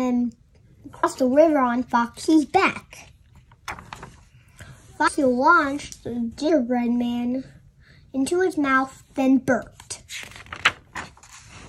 him crossed the river on Foxy's back. Foxy launched the gingerbread man into his mouth, then burped.